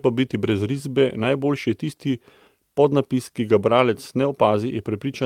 pa biti brez risbe in najboljši je tisti podnapis, ki ga bralec ne opazi, je prepričan